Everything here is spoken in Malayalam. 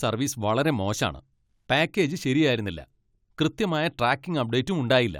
സര്വീസ് വളരെ മോശാണ്. പാക്കേജ് ശരിയായിരുന്നില്ല, കൃത്യമായ ട്രാക്കിംഗ് അപ്ഡേറ്റും ഉണ്ടായില്ല!